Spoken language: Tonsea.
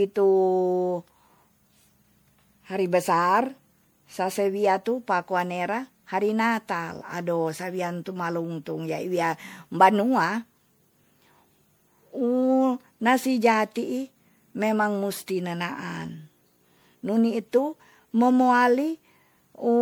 witu hari besar, sa se wia tu pakua nera hari natal. ado sa wian tumaluntung yai wia banu nasi ja ti'i memang musti nena an. nu ni itu memoali